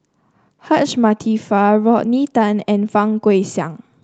Hajjah Fatimah Rodney Tan and Fang Guixiang